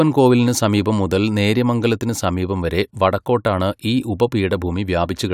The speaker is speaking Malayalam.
അയ്യപ്പൻകോവിലിനു സമീപം മുതൽ നേര്യമംഗലത്തിനു സമീപം വരെ വടക്കോട്ടാണ് ഈ ഉപപീഠഭൂമി വ്യാപിച്ചുകിടക്കുന്നത്.